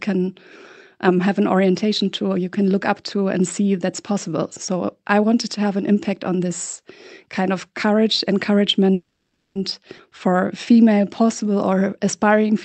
can um, have an orientation tour. you can look up to and see that's possible. So I wanted to have an impact on this kind of courage, encouragement for female possible or aspiring